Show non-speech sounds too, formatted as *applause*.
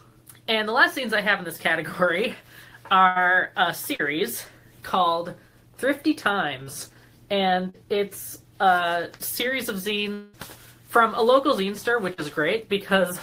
And the last zines I have in this category *laughs* are a series called Thrifty Times, and it's a series of zines from a local zine store, which is great because